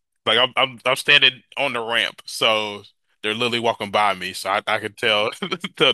like I'm, I'm I'm standing on the ramp, so they're literally walking by me, so I, I could tell tell